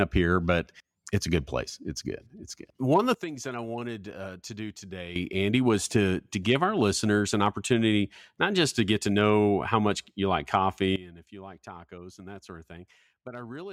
up here, but it's a good place. It's good. It's good. One of the things that I wanted uh, to do today, Andy, was to to give our listeners an opportunity not just to get to know how much you like coffee and if you like tacos and that sort of thing, but I really